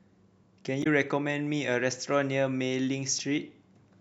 can you recommend me a restaurant near Mei Ling Street